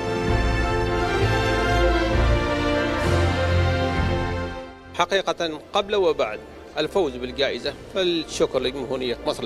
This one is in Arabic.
حقيقة قبل وبعد الفوز بالجائزة فالشكر لجمهورية مصر